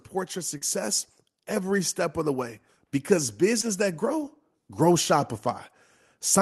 support your success every step of the way because business that grow, grow Shopify. Sign